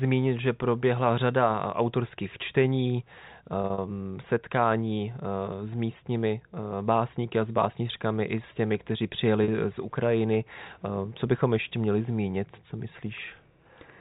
zmínit, že proběhla řada autorských čtení, ehm, setkání eh, s místními eh, básníky a s básnířkami i s těmi, kteří přijeli z Ukrajiny. Ehm, co bychom ještě měli zmínit, co myslíš?